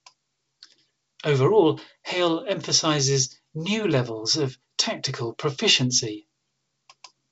Overall, Hale emphasizes new levels of tactical proficiency.